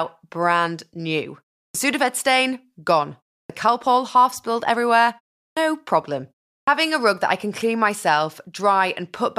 out brand new. The Sudafed stain, gone. The Calpol half spilled everywhere, no problem. Having a rug that I can clean myself, dry, and put